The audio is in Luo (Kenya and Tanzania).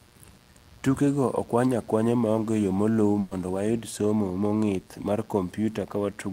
Tuke go okwany akwanya maonge yoo moluu mondo wayud somo mong'ith mar kompiuta kawatugo